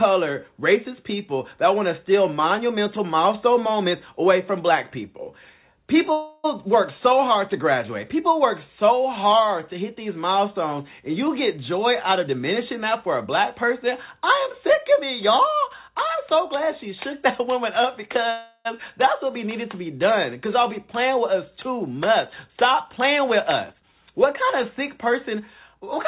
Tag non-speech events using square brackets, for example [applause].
color racist people that want to steal monumental milestone moments away from black people. People work so hard to graduate. People work so hard to hit these milestones, and you get joy out of diminishing that for a black person. I am sick of it, y'all. I'm so glad she shook [laughs] that woman up because that's what we needed to be done. Because y'all be playing with us too much. Stop playing with us. What kind of sick person? What